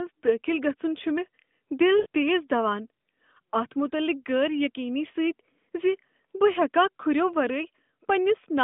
منٛز دٲخل گژھوُن چھُ مے٘ دِل تیز دوان ،اتھ متعلق غیر یقینی سٕتۍ زِ بہٕ ہٮ۪کا کھُرٮ۪و ورٲے پنٛنس